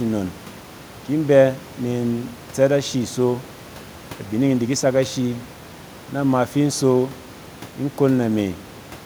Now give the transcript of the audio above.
nnon. Ki in bɛ nin tsɛt ashi so, abining in da ki sak ashi, na ma fin so in kon name